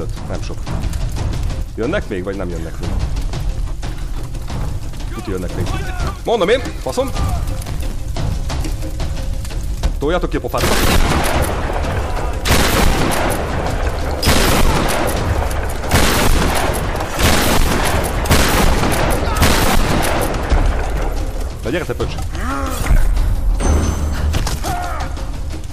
nem sok. Jönnek még, vagy nem jönnek még? Itt jönnek még. Mondom én, faszom! Toljatok ki a pofát! Na gyere te pöcs!